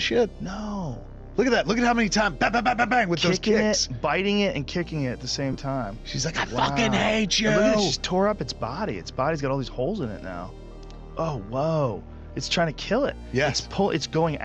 shit? No. Look at that. Look at how many times bang, bang, bang, bang, bang with Kicking those kicks. It, biting it and kicking it at the same time. She's like, I wow. fucking hate you. And look at it. She's tore up its body. Its body's got all these holes in it now. Oh, whoa. It's trying to kill it. Yes. It's, pull, it's going